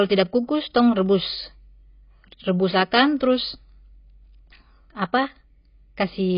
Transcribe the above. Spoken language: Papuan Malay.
tidak kukus tong rebus, rebus akan trus kasih